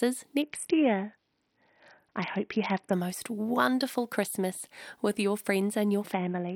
next year. I hope you have the most wonderful Christmas with your friends and your family.